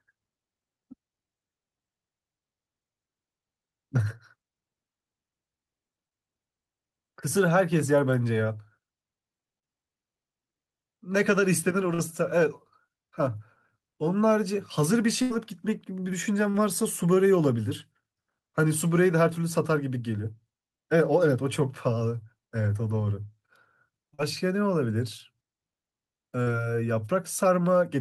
Kısır herkes yer bence ya. Ne kadar istenir orası. da- Evet. Ha. Onun harici hazır bir şey alıp gitmek gibi bir düşüncem varsa su böreği olabilir. Hani su böreği de her türlü satar gibi geliyor. Evet o, evet o çok pahalı. Evet o doğru. Başka ne olabilir? Ee, yaprak sarma